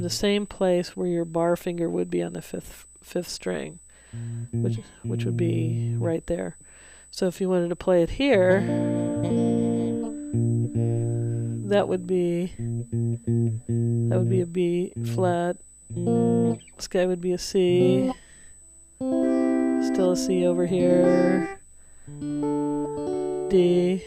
the same place where your bar finger would be on the fifth fifth string, which which would be right there. So if you wanted to play it here that would be that would be a B flat. This guy would be a C. Still a C over here. D,